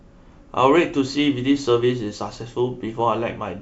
I'll wait to see if this service is successful before I let my